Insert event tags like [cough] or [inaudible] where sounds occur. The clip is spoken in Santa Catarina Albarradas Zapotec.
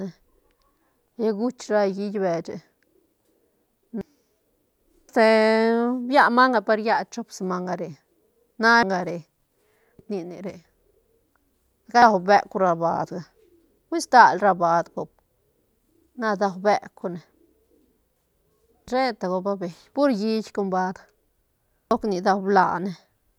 lla guch ra hiit beche [unintelligible] bian manga paria chop si manga re [unintelligible] manga re ni ne re gau beuk ra baad ga hui stal ra baad gop na dau beuk ne sheta gopa beit pur hiit con baad gopa nic dua blaal ne